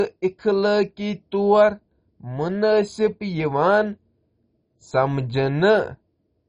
اخلأقی أستھ اگر یہٕ یتھ پأنٹھ کرنہٕ ییہٕ